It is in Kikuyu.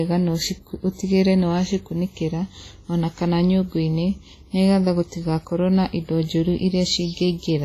wega na ũtigĩrĩre nĩwacikunĩkĩra kana nyungui-nĩ nĩgetha gũtigakorwo na indo njũru iria cingĩingĩra,